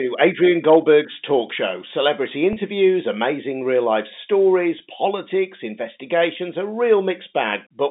Adrian Goldberg's talk show. Celebrity interviews, amazing real life stories, politics, investigations, a real mixed bag, but